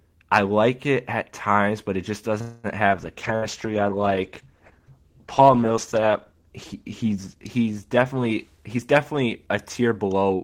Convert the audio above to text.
I like it at times, but it just doesn't have the chemistry I like. Paul Millsap, he, he's he's definitely he's definitely a tier below